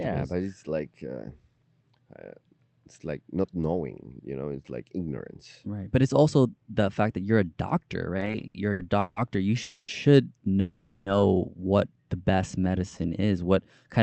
vegetables. Yeah, but it's like. Uh, uh, it's like not knowing you know it's like ignorance right but it's also the fact that you're a doctor right you're a doctor you should know what the best medicine is what kind